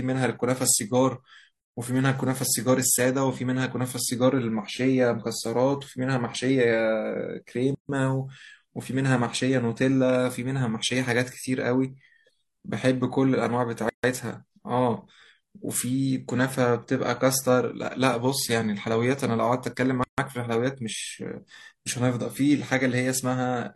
منها الكنافة السيجار وفي منها الكنافة السيجار السادة وفي منها كنافة السيجار المحشية مكسرات وفي منها محشية آه، كريمة و- وفي منها محشية نوتيلا وفي منها محشية حاجات كتير قوي بحب كل الانواع بتاعتها اه وفي كنافه بتبقى كاستر لا لا بص يعني الحلويات انا لو قعدت اتكلم معاك في الحلويات مش مش هنفضى في الحاجه اللي هي اسمها